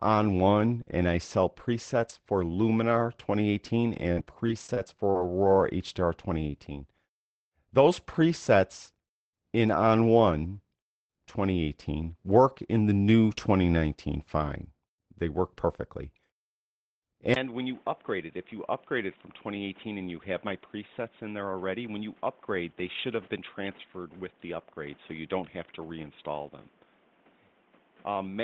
on one, and I sell presets for Luminar 2018 and presets for Aurora HDR 2018. Those presets in on one 2018 work in the new 2019 fine they work perfectly. And when you upgrade it, if you upgrade it from 2018 and you have my presets in there already, when you upgrade, they should have been transferred with the upgrade so you don't have to reinstall them. Um, mastering